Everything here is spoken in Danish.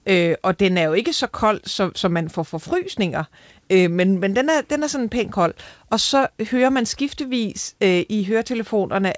Øh, og den er jo ikke så kold, så, så man får forfrysninger, øh, men, men den, er, den er sådan pænt kold. Og så hører man skiftevis øh, i høretelefonerne